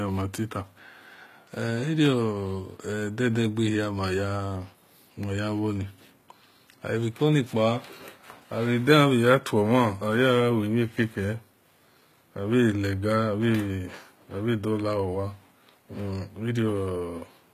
be titu erio edede gbe hia maya luo ni agha ko ni kpa dayanya tuo mhan obhe lega-abhe dor lawowa irio emhon-